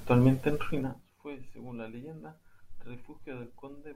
actualmente en ruinas, fue, según la leyenda, refugio del conde